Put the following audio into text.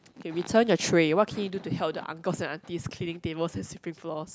K return your tray what can you do to help the uncle's and aunties cleaning tables and sweeping floors